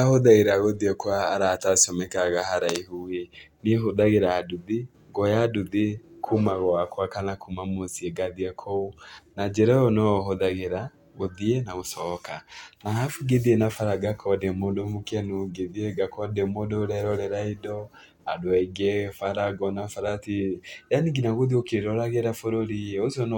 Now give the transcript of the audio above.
hũthagĩra gũthiĩ kwa arata acio maikaraga haraihu-ĩ, niĩ hũthagĩra nduthi, ngoya nduthi kuma gwakwa kana kuma mũciĩ ngathiĩ kũu na njĩra ĩyo noyo hũthagĩra gũthiĩ na gũcoka, na arabu ngĩthiĩ na bara ngakowo ndĩ mũndũ mũkenu, ngĩthiĩ ngakorwo ndĩ mũndũ ũrerorera indo, andũ aingĩ, bara ngona bara ti, yaani nginya gũthiĩ ũkĩroragĩra bũrũri-ĩ ũcio no